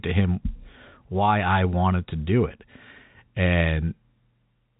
to him why I wanted to do it. And,